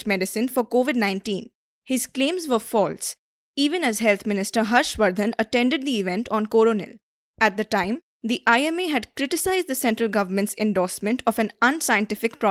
medicine for COVID 19. His claims were false, even as Health Minister Harshvardhan attended the event on Coronil. At the time, the IMA had criticized the central government's endorsement of an unscientific